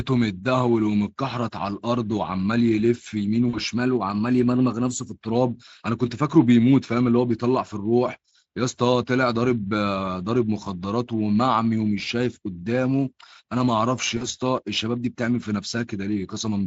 متدهول ومتكحرت على الارض وعمال يلف يمين وشمال وعمال يمرمغ نفسه في التراب انا كنت فاكره بيموت فاهم اللي هو بيطلع في الروح يا اسطى طلع ضارب آه، ضارب مخدرات ومعمي ومش شايف قدامه انا ما اعرفش يا اسطى الشباب دي بتعمل في نفسها كده ليه قسما